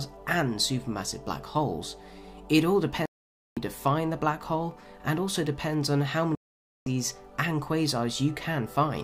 and supermassive black holes. It all depends define the black hole, and also depends on how many galaxies and quasars you can find.